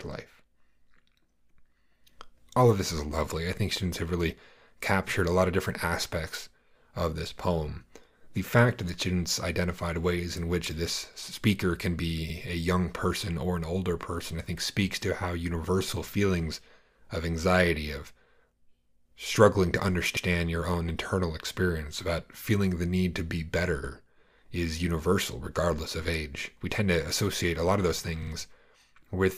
life. All of this is lovely. I think students have really captured a lot of different aspects of this poem. The fact that students identified ways in which this speaker can be a young person or an older person, I think, speaks to how universal feelings of anxiety, of struggling to understand your own internal experience, about feeling the need to be better, is universal regardless of age. We tend to associate a lot of those things with